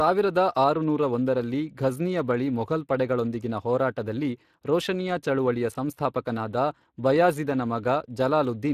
ಸಾವಿರದ ಆರುನೂರ ಒಂದರಲ್ಲಿ, ಘಜ್ನಿಯ ಬಳಿ ಮೊಘಲ್ ಪಡೆಗಳೊಂದಿಗಿನ ಹೋರಾಟದಲ್ಲಿ ರೋಶನಿಯಾ ಚಳವಳಿಯ ಸಂಸ್ಥಾಪಕನಾದ ಬಯಾಜಿ಼ದನ ಮಗ ಜಲಾಲುದ್ದೀನ್